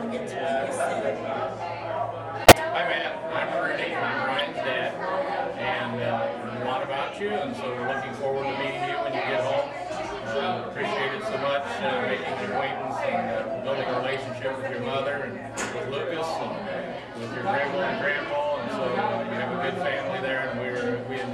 Hi, Matt. I'm Rudy. I'm Ryan's dad. And uh, learned a lot about you, and so we're looking forward to meeting you when you get home. Uh, appreciate it so much, uh, making the acquaintance and uh, building a relationship with your mother and with Lucas and with your grandma and grandpa. And so uh, you have a good family there, and we, were, we